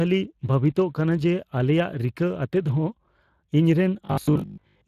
ᱠᱷᱟᱹᱞᱤ ᱵᱷᱟᱹᱵᱤᱛᱚᱜ ᱠᱟᱱᱟ ᱡᱮ ᱟᱞᱮᱭᱟᱜ ᱨᱤᱠᱟᱹ ᱟᱛᱮᱫᱦᱚᱸ, ᱤᱧᱨᱮᱱ ᱟᱹᱥᱩᱞ